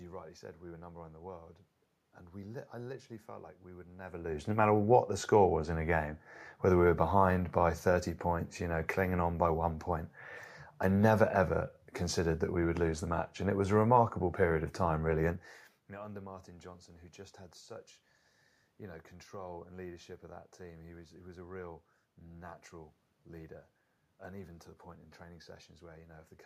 you rightly said we were number one in the world, and we li- I literally felt like we would never lose, no matter what the score was in a game, whether we were behind by thirty points, you know, clinging on by one point. I never ever considered that we would lose the match, and it was a remarkable period of time, really. And you know, under Martin Johnson, who just had such you know control and leadership of that team, he was he was a real natural leader. And even to the point in training sessions where, you know, if the